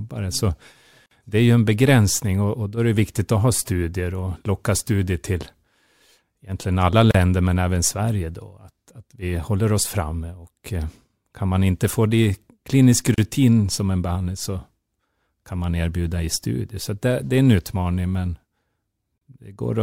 snabbare. Så det är ju en begränsning och, och då är det viktigt att ha studier och locka studier till egentligen alla länder men även Sverige då, att, att vi håller oss framme och eh, kan man inte få det i klinisk rutin som en behandling så kan man erbjuda i studier. Så det, det, är en utmaning, men det går